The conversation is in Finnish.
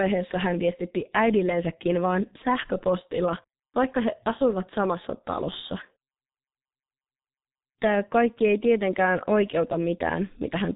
vaiheessa hän viestitti äidilleensäkin vain sähköpostilla, vaikka he asuivat samassa talossa. Tämä kaikki ei tietenkään oikeuta mitään, mitä hän